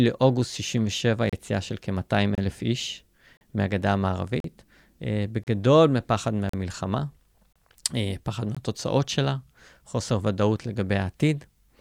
לאוגוסט 67 יציאה של כ-200 אלף איש מהגדה המערבית, אה, בגדול מפחד מהמלחמה, אה, פחד מהתוצאות שלה, חוסר ודאות לגבי העתיד.